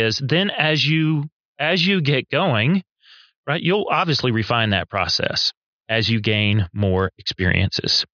Then, as you as you get going, right, you'll obviously refine that process as you gain more experiences.